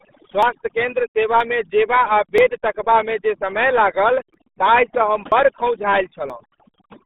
स्वास्थ्य केंद्र सेवामे जेबा आ बेड तकबामे जे समय लागल ताहिसँ हम बड़ खौंझायल छलहुँ।